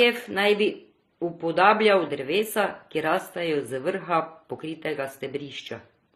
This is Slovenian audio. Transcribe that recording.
naj bi upodabljal drevesa, ki rastejo z vrha pokritega stebrišča.